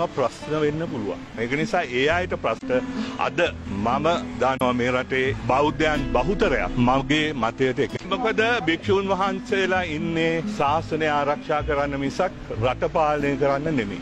ප්‍රශ්න වෙන්න පුළුවන්. ඒක නිසා ඒ අයට ප්‍රශ්නය අද මම දන්නවා මේ රටේ බෞද්ධයන් බහුතරයක් මගේ මතයට මොකද භික්ෂූන් වහන්සේලා ඉන්නේ ශාසනය ආරක්ෂා කරන්න මිසක් රට පාලනය කරන්න නෙමෙයි.